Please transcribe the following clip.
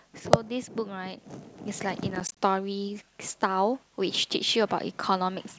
so this book right is like in a story style which teach you about economics